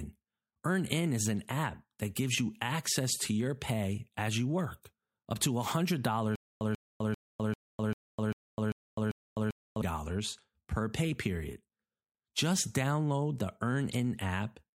Earn In is an app that gives you access to your pay as you work, up to $100 $750 per pay period. Just download the EarnIn app